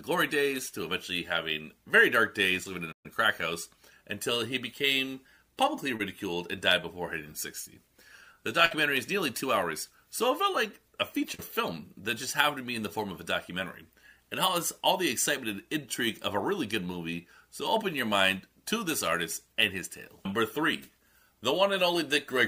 glory days to eventually having very dark days living in a crack house until he became publicly ridiculed and died before hitting 60. The documentary is nearly two hours, so it felt like a feature film that just happened to be in the form of a documentary. It has all the excitement and intrigue of a really good movie, so open your mind to this artist and his tale. Number three. The one and only Dick